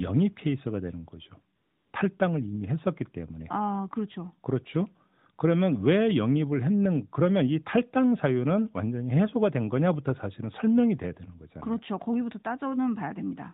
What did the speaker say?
영입 케이스가 되는 거죠. 탈당을 이미 했었기 때문에. 아, 그렇죠. 그렇죠. 그러면 왜 영입을 했는 그러면 이 탈당 사유는 완전히 해소가 된 거냐부터 사실은 설명이 돼야 되는 거잖아요. 그렇죠. 거기부터 따져는 봐야 됩니다.